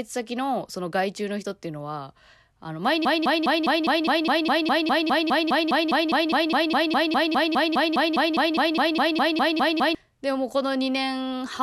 イト先のその外注の人っていうのは、あの、毎日でももうこの2年